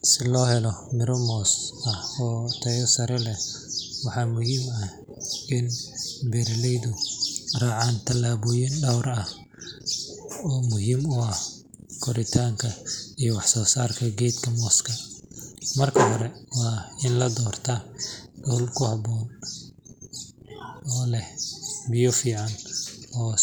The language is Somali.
Si loo helo miro moos ah oo tayo sare leh waxaa muhiim ah in beeraleydu raacaan tallaabooyin dhowr ah oo muhiim u ah koritaanka iyo waxsoosaarka geedka mooska. Marka hore, waa in la doortaa dhul ku habboon oo leh biyo fiican oo